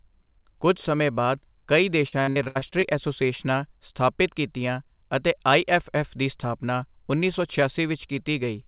ਕੁਝ ਸਮੇਂ ਬਾਅਦ, ਕਈ ਦੇਸ਼ਾਂ ਨੇ ਰਾਸ਼ਟਰੀ ਐਸੋਸੀਏਸ਼ਨਾਂ ਸਥਾਪਿਤ ਕੀਤੀਆਂ ਅਤੇ ਆਈ.ਐੱਫ.ਐੱਫ ਦੀ ਸਥਾਪਨਾ ਉੱਨੀ ਸੌ ਛਿਆਸੀ ਵਿੱਚ ਕੀਤੀ ਗਈ।